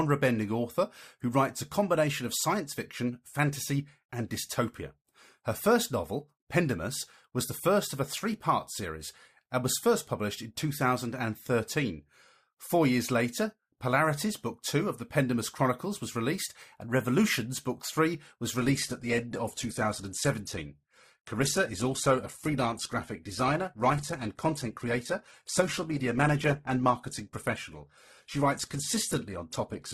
bending author who writes a combination of science fiction, fantasy, and dystopia. Her first novel, Pendamus, was the first of a three part series and was first published in 2013. Four years later, Polarities, Book 2 of the Pendamus Chronicles was released, and Revolutions, Book 3 was released at the end of 2017. Carissa is also a freelance graphic designer, writer and content creator, social media manager and marketing professional. She writes consistently on topics